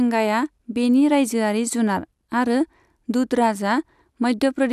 बेनि रायजोआरि जुनार आरो दूधराजआ मध्य